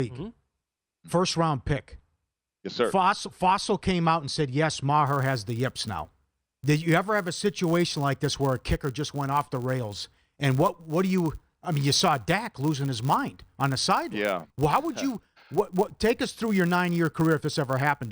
league. Mm-hmm. First round pick. Yes, sir. Fossil, Fossil came out and said, yes, Maher has the yips now. Did you ever have a situation like this where a kicker just went off the rails? And what, what do you, I mean, you saw Dak losing his mind on the sideline. Yeah. Well, how would you, what what take us through your nine year career if this ever happened